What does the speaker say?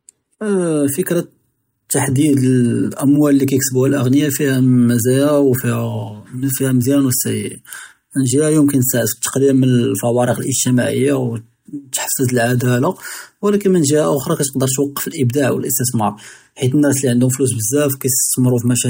אה פִכְרַת תַחְדִיד אֶלְאַמְוַאל לִי כַּיְכַסְבוּהَا אֶלְאַגְנִיָּא פִיהָ מַזַאיַּא וּפִיהָ מֵין פִיהָ מְזְיַאן וְסִי, וּמֵן גִּ'הָה יְמוּכֶּן תְּעַוֵּנ פִּי תַּקְלִיל מַפְ'וַארַקְ אֶלְאִגְתִצָאדִיָּה וּתְחַפֵּז אֶלְעֻדְלָה, וְלָקִין מֵן גִּ'הָה אֲחֻרָה כּתְקַדֵּר תְּוַקֵּף אֶלְאִבְדָاع וְאֶלְאִסְתִתְמָאר חֵית אֶנַּאס לִי עַנְדְהוּם פְּלוּס בְּזַאף כַּיְסְתַתְמְרוּ פִּי אֶלְמַشَارِيع